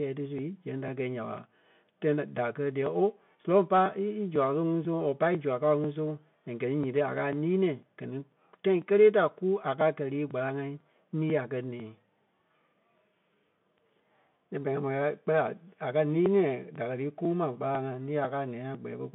siɣei ti su zɛŋ da gɛi nya ɓa tãi da da kɛ́ díyɛ ooo surɔ̂ŋ pai í í zua loŋ ŋí soŋ or pai í zua kao ŋí soŋ and gɛ ni nyíŋí a káa ńii nɛ̃ɛ. Gɛ ni tãi kélee ta kuu a káa kɛ́ lii gbâlaŋ ŋa ńii a kɛ̀ nɛ̃ɛ. Yɛ berei ŋa mò la la kpɛɛ la a kɛ̀ ńii nɛ̃ɛ díkɛ lii kúu ma gbâlaŋ ŋa ńii a kɛ̀ a nɛ̃ɛ a gbɛ̂ɛ pôlu